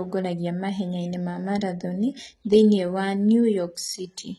matongoragia mahenya ma marathoni thĩinĩ wa New York City.